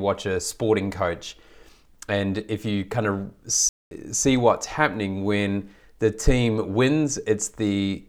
watch a sporting coach and if you kind of see what's happening when the team wins, it's the